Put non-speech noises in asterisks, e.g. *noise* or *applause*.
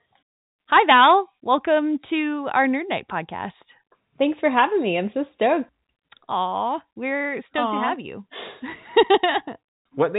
Hi, Val. Welcome to our Nerd Night podcast. Thanks for having me. I'm so stoked. Aw, we're stoked Aww. to have you. *laughs* What